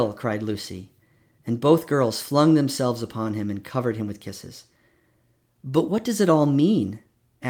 cried lucy and both girls flung themselves upon him and covered him with kisses but what does it all mean